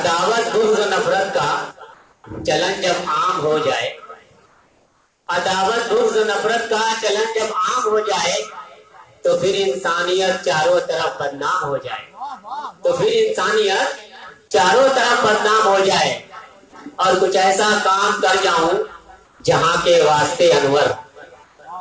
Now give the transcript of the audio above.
अदावत बुर्ज नफरत का चलन जब आम हो जाए अदावत बुर्ज नफरत का चलन जब आम हो जाए तो फिर इंसानियत चारों तरफ बदनाम हो जाए तो फिर इंसानियत चारों तरफ बदनाम हो जाए और कुछ ऐसा काम कर जाऊं जहां के वास्ते अनवर